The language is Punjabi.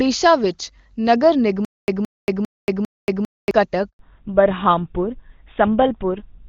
ਓਡੀਸ਼ਾ ਵਿੱਚ ਨਗਰ ਨਿਗਮਾਂ ਕਟਕ, ਬਰਹਾਮਪੁਰ, ਸੰਬਲਪੁਰ